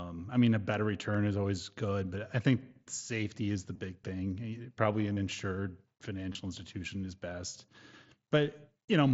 Um, I mean, a better return is always good, but I think safety is the big thing. Eh, probably an insured financial institution is best. But you know,